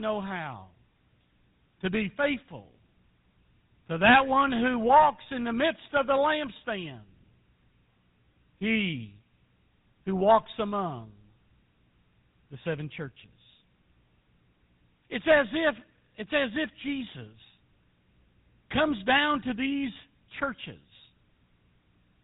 know how to be faithful to that one who walks in the midst of the lampstand, he who walks among the seven churches. It's as if, it's as if Jesus comes down to these churches